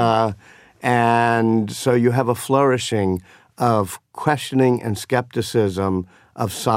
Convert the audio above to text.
Uh, and so you have a flourishing of questioning and skepticism of